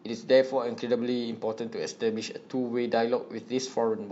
it's therefore incredibly important to establish A two way dialogue with these foreign